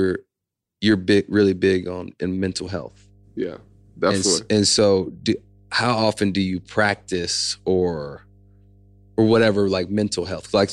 you're you're big, really big on in mental health. Yeah, definitely. And, and so, do, how often do you practice or or whatever like mental health like